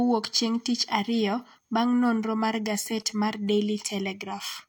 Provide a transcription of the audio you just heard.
owuok chieng' tich ariyo bang' nonro mar gaset mar Daily Telegraph